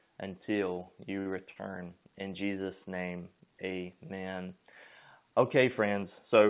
until you return. In Jesus' name, amen. Okay, friends, so